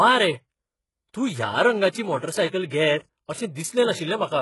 व्वा रे! तूं ह्या रंगाची मोटारसायकले घेत अशें दिसलें नाशिल्लें म्हाका.